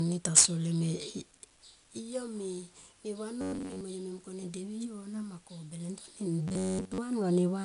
tasol yome, yome vanon min moyo me mung kone devi yo nama ko belentuan, belentuan vane